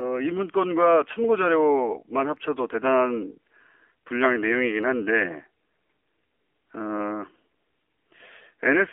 어, 이 문건과 참고 자료만 합쳐도 대단한 분량의 내용이긴 한데, 어,